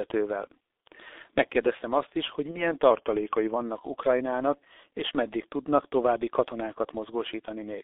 vezetővel? Megkérdeztem azt is, hogy milyen tartalékai vannak Ukrajnának, és meddig tudnak további katonákat mozgósítani még.